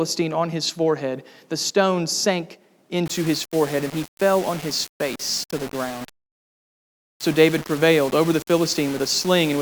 Philistine on his forehead. The stone sank into his forehead and he fell on his face to the ground. So David prevailed over the Philistine with a sling and